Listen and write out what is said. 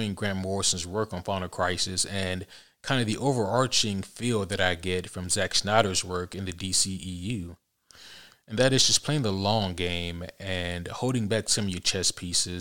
Grant Morrison's work on Final Crisis and kind of the overarching feel that I get from Zack Snyder's work in the DCEU. And that is just playing the long game and holding back some of your chess pieces